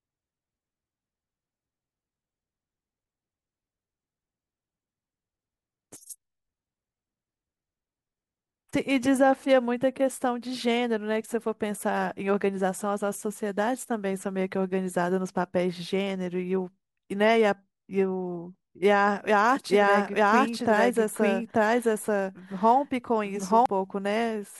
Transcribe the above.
Sim, E desafia muito a questão de gênero, né? Que se você for pensar em organização, as nossas sociedades também são meio que organizadas nos papéis de gênero e o, e, né? E a, e o, e a, e a arte drag queen traz essa, rompe com isso um pouco, né? Essa,